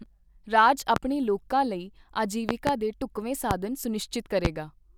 ਰਾਜ ਆਪਣੇ ਲੋਕਾਂ ਲਈ ਆਜੀਵਿਕਾ ਦੇ ਢੁਕਵੇਂ ਸਾਧਨ ਸੁਨਿਸ਼ਚਤ ਕਰੇਗਾ।